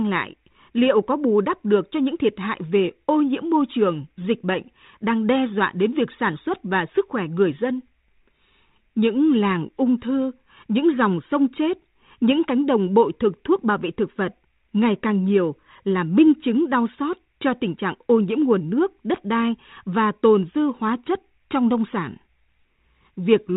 lại liệu có bù đắp được cho những thiệt hại về ô nhiễm môi trường, dịch bệnh đang đe dọa đến việc sản xuất và sức khỏe người dân. Những làng ung thư, những dòng sông chết, những cánh đồng bội thực thuốc bảo vệ thực vật ngày càng nhiều là minh chứng đau xót cho tình trạng ô nhiễm nguồn nước, đất đai và tồn dư hóa chất trong nông sản. Việc